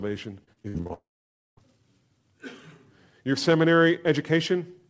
salvation is wrong. Your seminary education,